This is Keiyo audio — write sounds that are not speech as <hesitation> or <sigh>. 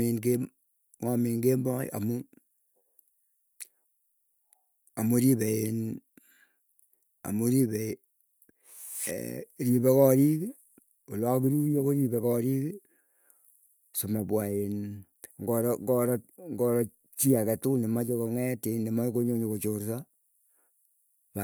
kemb ng'omen kemboi, amuu amuripeiin amuripe <hesitation> ripe korik olakakiruyo koripe korik, simapwa iin ngoro ngoro, ngoro chii age tukul nemachekong'etin nemache konyo nyokochorsa. Paas